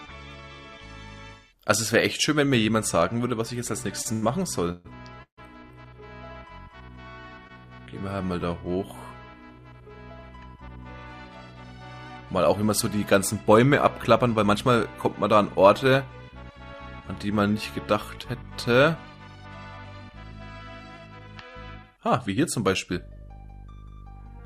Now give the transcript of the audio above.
Also es wäre echt schön, wenn mir jemand sagen würde, was ich jetzt als nächstes machen soll. Gehen wir halt mal da hoch. Mal auch immer so die ganzen Bäume abklappern, weil manchmal kommt man da an Orte, an die man nicht gedacht hätte. Ah, wie hier zum Beispiel.